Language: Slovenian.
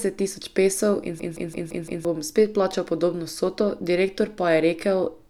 tisoč pesov in bom spet plačal podobno vsoto, direktor pa je rekel,